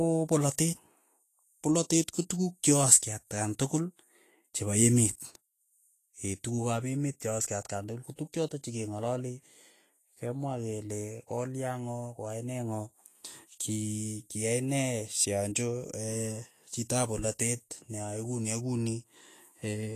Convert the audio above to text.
ko polatet, polatet ko tukuk che aaske atkan tukul chepo emet, tukuk ap emet che aaske atkan tukul ko tuk chotok che keng'alale, kemwa kele kolya ng'o koyai ne ng'o ki kiyai ne shanjo chitap polatet ne yae kuni ak kuni ee.